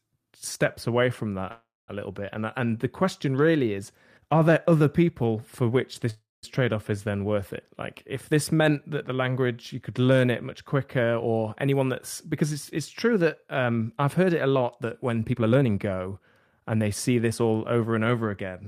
steps away from that a little bit. And, and the question really is are there other people for which this trade off is then worth it? Like, if this meant that the language you could learn it much quicker, or anyone that's because it's, it's true that um, I've heard it a lot that when people are learning Go and they see this all over and over again,